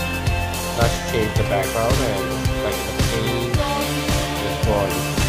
let's change the background and like the page. This one